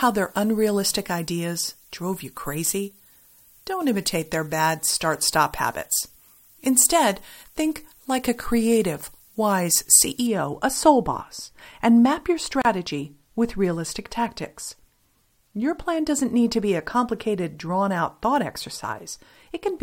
how their unrealistic ideas drove you crazy? Don't imitate their bad start stop habits. Instead, think like a creative, wise CEO, a soul boss, and map your strategy with realistic tactics. Your plan doesn't need to be a complicated, drawn out thought exercise it can